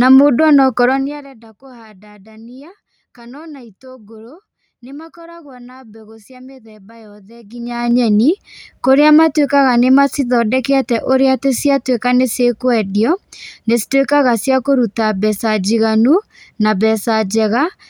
na mũndũ onakorwo nĩ arenda kũhanda ndania, kana ona itũngũrũ, nĩ makoragwo na mbegũ cia mĩthemba yothe ngina nyeni, kũrĩa matuĩkaga nĩ macithondekete ũrĩa atĩ ciatuĩka nĩ cĩkwendio, nĩ cituĩkaga cia kũruta mbeca njiganu, na mbeca njega,